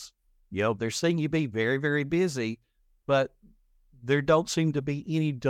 you know, they're seeing you be very, very busy, but there don't seem to be any